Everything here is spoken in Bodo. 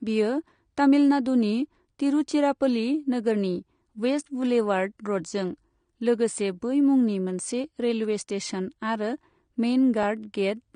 बियो तमिलनाडुनि तिरुचिरापल्ली नोगोरनि वेस्ट बुलेवार्ड र'डजों लोगोसे बै मुंनि मोनसे रेलवे स्टेसन आरो मेइन गार्ड गेट